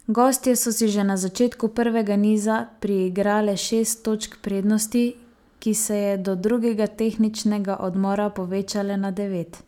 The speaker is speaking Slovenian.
Gostje so si že na začetku prvega niza priigrale šest točk prednosti, ki se je do drugega tehničnega odmora, povečale na devet.